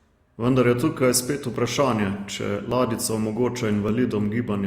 Vendar je tukaj spet vprašanje, če ladjica omogoča invalidom gibanje